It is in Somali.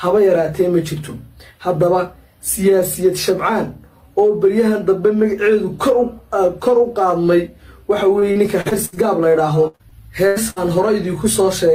haba yaraatee ma jirto haddaba siyaasiyad shabcaan oo beryahan dambe magaceedu kor u ah, qaadmay waxa weeye ninka xirsi gaab la ydhaahdo hees aan hore idiinku soo sheegay